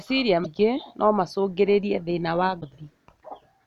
Meciria maingĩ no macũngĩrĩrie thina wa ngothi.